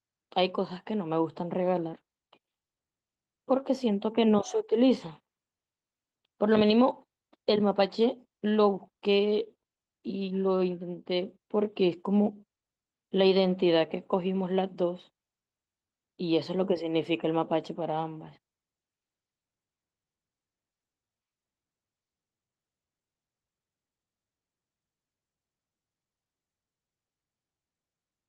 hay cosas que no me gustan regalar porque siento que no se utilizan. Por lo mínimo, el mapache lo busqué y lo intenté porque es como la identidad que escogimos las dos y eso es lo que significa el mapache para ambas.